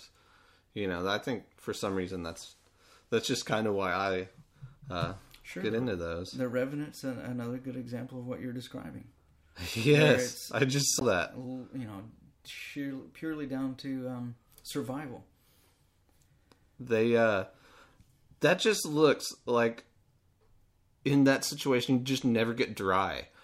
you know i think for some reason that's that's just kind of why i uh, sure. get into those the revenant's another good example of what you're describing yes i just that you know purely down to um, survival. They uh, that just looks like in that situation you just never get dry.